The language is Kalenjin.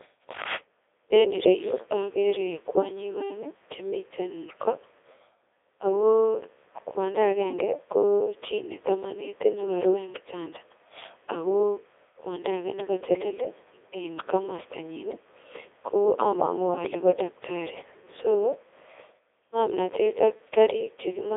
En ireyu agere kwanyik aeng Chemiten ko ago kwanda agenge ko chi nemi matanati nekaruu en kitanda ako kwanda age nekatelel en kamasta nyin komangu Kole ko daktari so ngamnatet ak Karik